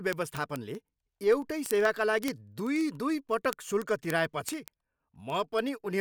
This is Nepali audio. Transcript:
व्यवस्थापनले एउटै सेवाका लागि दुई दुईपटक शुल्क तिराएपछि म पनि